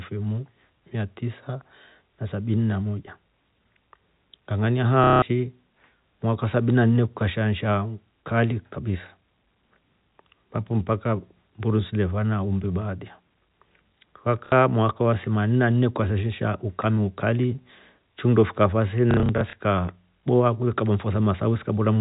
elfu imu miatisa na sabini na moja, kang'ania haatti mwaka sabini na nne ikasha nshaa nkali kabisa mpaka mburu silefa na umbe baadhi mpaka mwaka wa themanini na nneukasha se nshaa ukame mkali findo fikafa se na nnda sikaaa bwaa, sile kaba mfua sa masawe sikabora